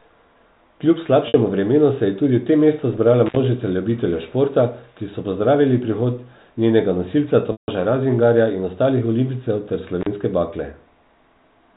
Kljub slabšemu vremenu se je tudi v tem mestu zbrala množica ljubiteljev športa, ki so pozdravili prihod njenega nosilca Tomaža Razingarja in ostalih olimpijcev ter slovenske bakle.